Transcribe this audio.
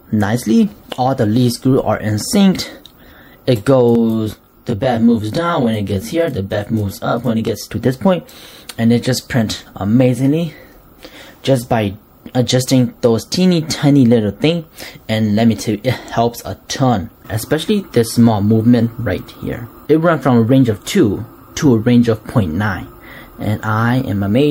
nicely. All the lead screws are in sync. It goes, the bed moves down when it gets here, the bed moves up when it gets to this point, and it just prints amazingly just by adjusting those teeny tiny little thing and let me tell you it helps a ton especially this small movement right here it runs from a range of 2 to a range of 0.9 and I am amazed.